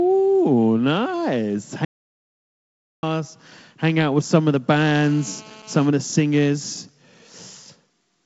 Oh, nice. Hang stars, hang out with some of the bands, some of the singers.